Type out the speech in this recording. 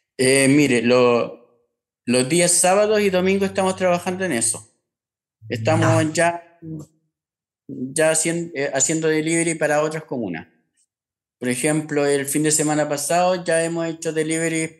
mire, los días sábados y domingos estamos trabajando en eso. Estamos ya, ya haciendo, delivery para otras comunas. Por ejemplo, el fin de semana pasado ya hemos hecho delivery